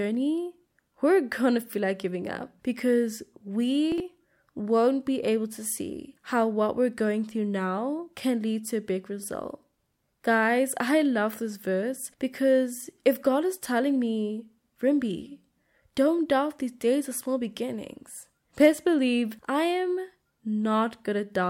journey, we're gonna feel like giving up because we won't be able to see how what we're going through now can lead to a big result. Guys, I love this verse because if God is telling me, Rumbi, don't doubt these days of small beginnings, best believe I am not good at doubt